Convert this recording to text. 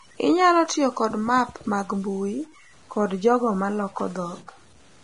Inyalo tiyo kod map mag mbui kod jogo ma loko dhok